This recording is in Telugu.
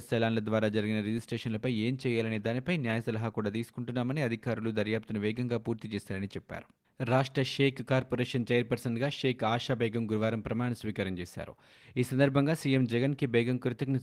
స్థలాల ద్వారా జరిగిన రిజిస్ట్రేషన్లపై ఏం చేయాలనే దానిపై న్యాయ సలహా కూడా తీసుకుంటున్నామని అధికారులు దర్యాప్తును వేగంగా పూర్తి చేశారని చెప్పారు రాష్ట్ర షేక్ కార్పొరేషన్ చైర్పర్సన్గా షేక్ ఆషా బేగం గురువారం ప్రమాణ స్వీకారం చేశారు ఈ సందర్భంగా సీఎం జగన్కి బేగం కృతజ్ఞతలు